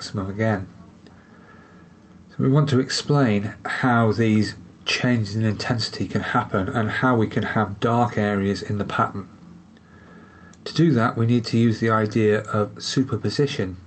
maximum again we want to explain how these changes in intensity can happen and how we can have dark areas in the pattern. To do that we need to use the idea of superposition